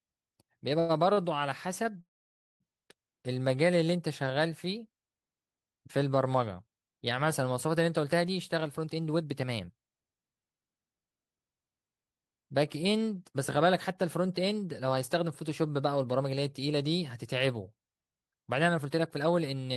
بيبقى برضو على حسب المجال اللي انت شغال فيه في البرمجه يعني مثلا المواصفات اللي انت قلتها دي يشتغل فرونت اند ويب تمام باك اند بس خلي بالك حتى الفرونت اند لو هيستخدم فوتوشوب بقى والبرامج اللي هي التقيله دي هتتعبه وبعدين انا قلت لك في الاول ان